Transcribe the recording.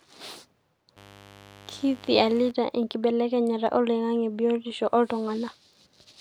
kithialita enkibelekenyata oloingange biotisho oltungana.